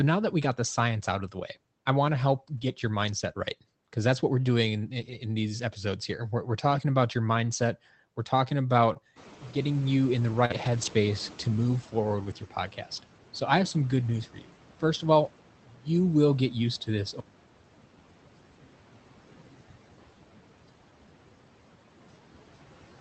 now that we got the science out of the way, I want to help get your mindset right because that's what we're doing in, in these episodes here. We're, we're talking about your mindset. We're talking about getting you in the right headspace to move forward with your podcast. So I have some good news for you. First of all, you will get used to this over time. The more you listen to it, the more you edit your own podcast, the more you listen to the